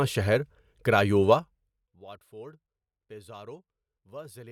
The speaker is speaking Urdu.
شہر کرایووا، واٹفورڈ، پیزارو و